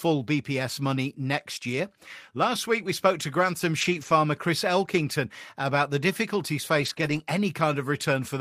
full BPS money next year. Last week, we spoke to Grantham sheep farmer Chris Elkington about the difficulties faced getting any kind of return for